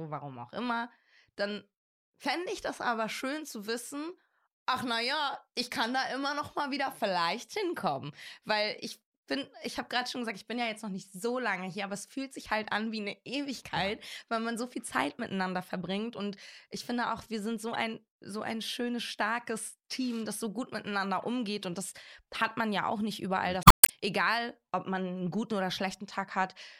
warum auch immer, dann fände ich das aber schön zu wissen, ach naja, ich kann da immer noch mal wieder vielleicht hinkommen. Weil ich bin, ich habe gerade schon gesagt, ich bin ja jetzt noch nicht so lange hier, aber es fühlt sich halt an wie eine Ewigkeit, weil man so viel Zeit miteinander verbringt. Und ich finde auch, wir sind so ein, so ein schönes, starkes Team, das so gut miteinander umgeht. Und das hat man ja auch nicht überall, dass egal ob man einen guten oder schlechten Tag hat,